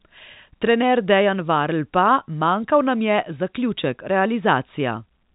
Trener Dejan Varl pa: 'Manjkal nam je zaključek, realizacija.